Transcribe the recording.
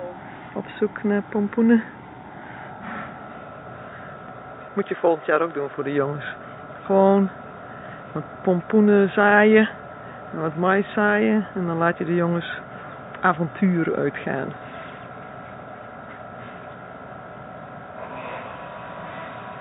op zoek naar pompoenen. Moet je volgend jaar ook doen voor de jongens. Gewoon wat pompoenen zaaien en wat mais zaaien. En dan laat je de jongens op avontuur uitgaan.